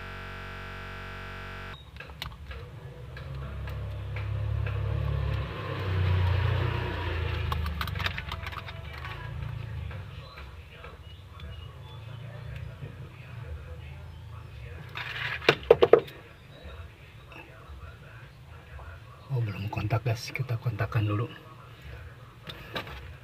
kontak guys kita kontakkan dulu